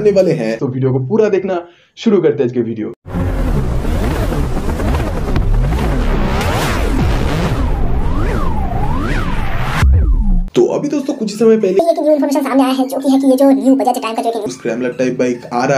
जानने वाले हैं तो वीडियो को पूरा देखना शुरू करते हैं आज के वीडियो अभी दोस्तों कुछ समय पहले ही एक न्यू इन्फॉर्मेशन सामने आया है जो कि है कि ये जो न्यू बजाज टाइम का जो एक न्यू स्क्रैमलर टाइप बाइक आ रहा